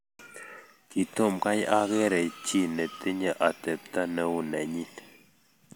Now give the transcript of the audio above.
Kitomkai akere chi netinye atepto ne u nenyin